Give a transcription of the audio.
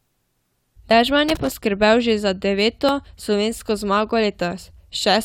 Dežman je poskrbel že za deveto slovensko zmago letos, šesto